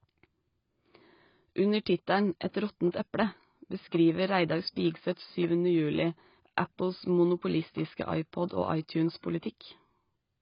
Under tittelen "Et råttent eple" beskriver Reidar Spigseth 7. juli Apples monopolistiske iPod- og iTunes-politikk.